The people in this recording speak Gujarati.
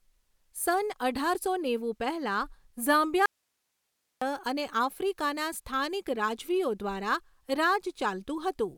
સન અઢારસો નેવું પહેલાં ઝામ્બિયામાં અને આફ્રિકાના સ્થાનીક રાજવીઓ દ્વારા રાજ ચાલતું હતું.